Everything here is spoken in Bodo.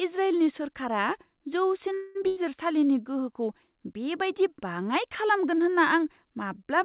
इजराइलनि सोरखारा जौसिन बिजिरसालिनि गोहोखौ बेबायदि बाङाइ खालामगोन होनना आं माब्लाबाबो